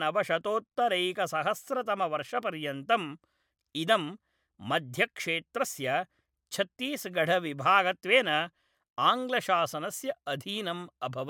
सप्तचत्वारिंशदधिकनवशतोत्तरैकसहस्रतमवर्षपर्यन्तम् इदं मध्यक्षेत्रस्य छत्तीसगढविभागत्वेन आङ्ग्लशासनस्य अधीनम् अभवत्।